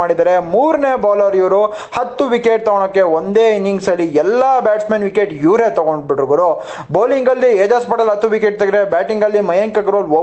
ಮಾಡಿದ್ದಾರೆ ಮೂರನೇ ಬೌಲರ್ ಇವರು ಹತ್ತು ವಿಕೆಟ್ ತೊಗೊಳಕ್ಕೆ ಒಂದೇ ಇನ್ನಿಂಗ್ಸಲ್ಲಿ ಎಲ್ಲ ಬ್ಯಾಟ್ಸ್ಮನ್ ವಿಕೆಟ್ ಇವರೇ ತೊಗೊಂಡ್ಬಿಟ್ರು ಗುರು ಬೌಲಿಂಗಲ್ಲಿ ಏಜಾಸ್ ಪಟೇಲ್ ಹತ್ತು ವಿಕೆಟ್ ತೆಗೆದ್ರೆ ಬ್ಯಾಟಿಂಗಲ್ಲಿ ಮಯಾಂಕ್ ಅಗ್ರವಾಲ್